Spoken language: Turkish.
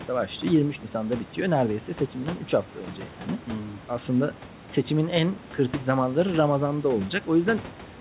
Mart'ta başlıyor. 23 Nisan'da bitiyor. Neredeyse seçimden 3 hafta önce yani. Hmm. Aslında seçimin en kritik zamanları Ramazan'da olacak. O yüzden